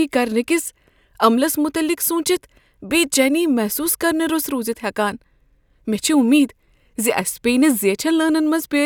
کرنہٕ کس عملس متعلق سوچتھ بےچینی محسوس کرنہ رُس روزتھ ہیکان، مےٚ چھےٚ امید ز أسۍ پیٚیہ نہٕ زیچھن لٲنن منٛز